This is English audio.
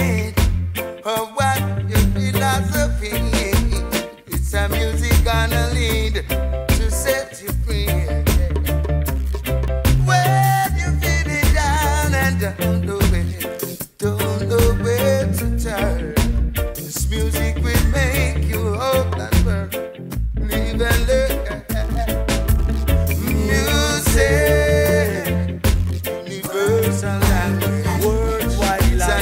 my music gonna lead to set you free. When you feel it down and don't know where, don't know where to turn, this music will make you hope and world. Live and learn.